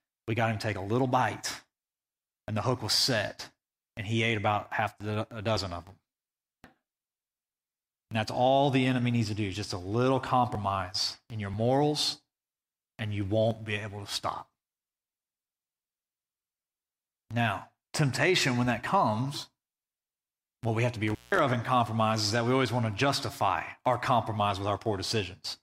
We got him to take a little bite, and the hook was set, and he ate about half the, a dozen of them. And that's all the enemy needs to do is just a little compromise in your morals, and you won't be able to stop. Now, temptation, when that comes, what we have to be of in compromise is that we always want to justify our compromise with our poor decisions.